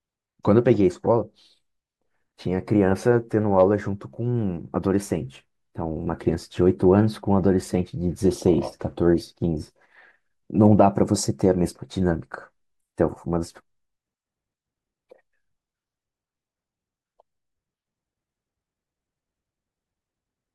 quando eu peguei a escola, tinha criança tendo aula junto com um adolescente. Então, uma criança de 8 anos com um adolescente de 16, 14, quinze não dá pra você ter a mesma dinâmica. Então, uma das...